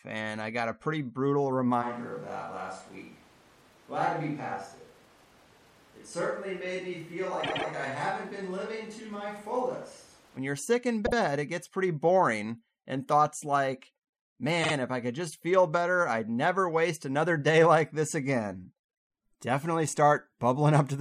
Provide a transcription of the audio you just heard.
and I got a pretty brutal reminder of that last week. Glad to be past it. It certainly made me feel like I haven't been living to my fullest. When you're sick in bed, it gets pretty boring, and thoughts like, man, if I could just feel better, I'd never waste another day like this again. Definitely start bubbling up to